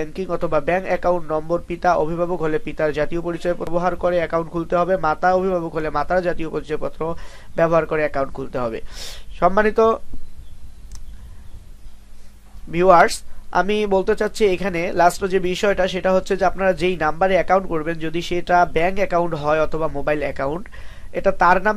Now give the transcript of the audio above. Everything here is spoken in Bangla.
ব্যাংকিং অথবা ব্যাংক অ্যাকাউন্ট নম্বর পিতা অভিভাবক হলে পিতার জাতীয় পরিচয়পত্র ব্যবহার করে অ্যাকাউন্ট খুলতে হবে মাতা অভিভাবক হলে মাতার জাতীয় পরিচয়পত্র ব্যবহার করে অ্যাকাউন্ট খুলতে হবে সম্মানিত ভিউয়ার্স আমি বলতে চাচ্ছি এখানে লাস্ট যে বিষয়টা সেটা হচ্ছে যে আপনারা যেই নাম্বারে অ্যাকাউন্ট করবেন যদি সেটা ব্যাংক অ্যাকাউন্ট হয় অথবা মোবাইল অ্যাকাউন্ট এটা তার